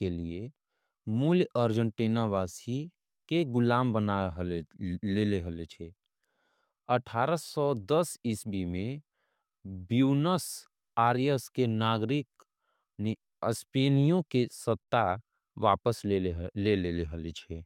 के लिए। मूल अर्जेंटीनावासियों को गुलाम बनाल हेले छे अठारह स। दस ईस्वी में ब्यूनस आयर्स के सत्ता वापस लेले गल हाले छे।